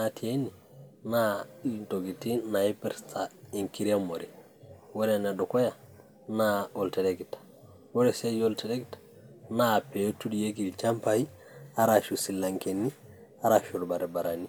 natii ene, naa intokiting' naipirta enkiremore. Ore enedukuya, naa oltarakita. Ore esiai oltarakita na pee turieki ilchambai, arashu isilankeni, arashu irbaribarani.